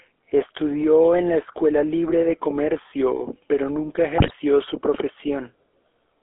Estudió en la Escuela Libre de Comercio, pero nunca ejerció su profesión.